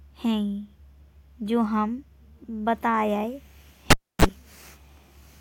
हेंगी जो हम बता रहे